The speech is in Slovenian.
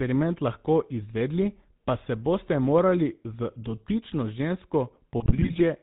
eksperiment lahko izvedli, pa se boste morali z dotično žensko pobližje